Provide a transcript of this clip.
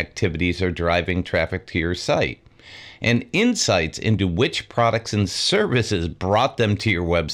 activities are driving traffic to your site and insights into which products and services brought them to your website